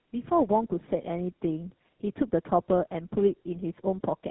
before Wong could say anything he took the topper and put it in his own pocket